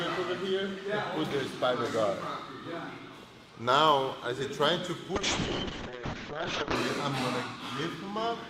grip over here and put the spider guard. Now, as he's trying to push me and pressure me, I'm gonna lift him up